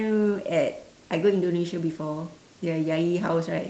time at I go indonesia before y~ yayi house right